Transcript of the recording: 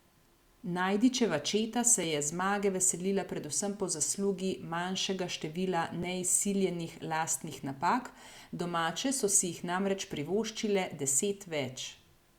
Najdičeva četa se je zmage veselila predvsem po zaslugi manjšega števila neizsiljenih lastnih napak, domače so si jih namreč privoščile deset več.